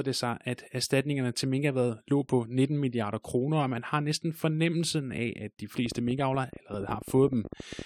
det sig, at erstatningerne til minkerværet lå på 19 milliarder kroner, og man har næsten fornemmelsen af, at de fleste minkavlere allerede har fået dem.